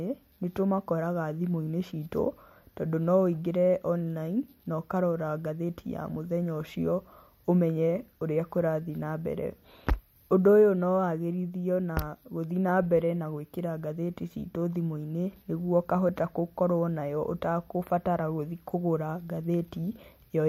nĩ tũmakoraga thimũ-inĩ citũ tondũ no ũingĩre online na ũkarora ngathĩti ya mũthenya ũcio ũmenye ũrĩa kũrathi na mbere. Ũndũ ũyũ no wagĩrithio na gũthi na mbere na gũĩkĩra ngathĩti citũ thimũ-inĩ nĩguo ũkahota gũkorwo nayo ũtakũbatara gũthi kũgũra ngathĩti yo